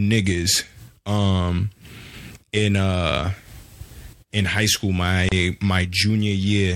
niggas um in uh in high school my my junior year